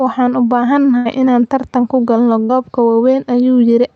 “Waan u baahanahay inaan tartan ku galno koobabka waaweyn,” ayuu yiri